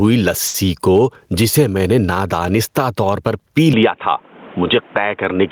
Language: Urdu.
ہوئی لسی کو جسے میں نے نادانستہ طور پر پی لیا تھا، مجھے قے کرنے کی طلب